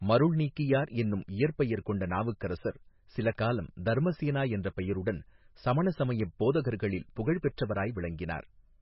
மருள் நீக்கியார் என்னும் இயற்பெயர் கொண்ட நாவுக்கரசர் சிலகாலம் தர்மசேனா என்ற பெயருடன் சமண சமயப் போதகர்களில் புகழ்பெற்றவராய் விளங்கினார்.